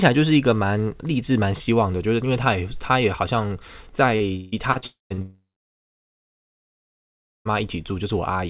起来就是一个蛮励志、蛮希望的，就是因为他也他也好像在其他亲人妈一起住，就是我阿